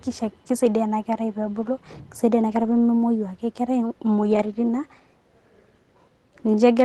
keisaidia ena kerai peee ebulu, keisaidia eena kerai pee memueu aake. Keetae isindanoni naa ninche egira